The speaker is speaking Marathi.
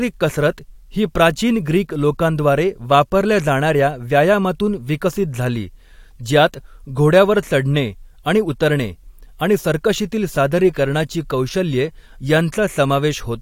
कसरत ही प्राचीन ग्रीक लोकांद्वारे वापरल्या जाणार्या व्यायामातून विकसित झाली, ज्यात घोड्यावर चढणे आणि उतरणे आणि सर्कशीतिल सादरीकरणाची कौशल्ये यांचा समावेश